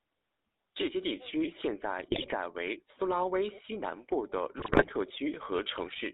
这些地区现在已改为苏拉威西南部的若干特区和城市